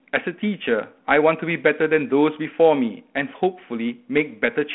as a teacher I want to be better than those before me and hopefully make better